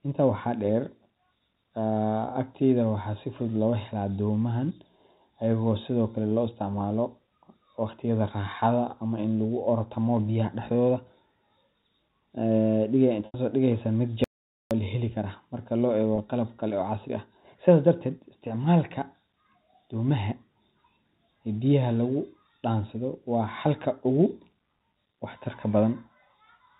Intaa waxaa dheer, agteyda waxaa si fudud looga heli karaa deegaanka, taasoo ka dhigaysa mid la heli karo marka loo eego qalab kale oo casri ah. Sidaas darteed, isticmaalka agatada domaha ee biyaha lagu dhaansado waa xalka ugu waxtarka badan